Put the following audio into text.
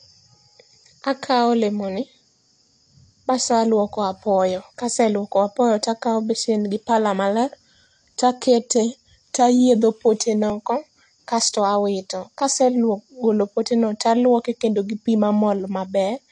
Akaw olemoni bas aluoko apoyo, kase luoko apoyo to akaw besen gi pala maler takete to ayiedho poteno oko kasto awito. Kaseluoko, golo poteno to aluoke kendo gi pii mamol maber